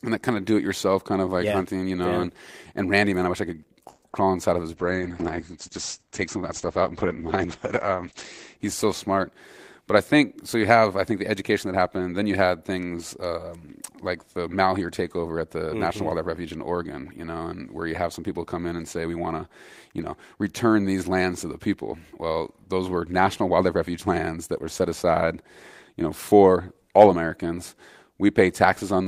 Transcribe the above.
and that kind of do it yourself kind of like yeah. hunting, you know. Yeah. And and Randy, man, I wish I could crawling out of his brain and like just take some of that stuff out and put it in mine. But um, he's so smart. But I think so. You have I think the education that happened. Then you had things um, like the Malheur takeover at the mm-hmm. National Wildlife Refuge in Oregon. You know, and where you have some people come in and say we want to, you know, return these lands to the people. Well, those were National Wildlife Refuge lands that were set aside, you know, for all Americans we pay taxes on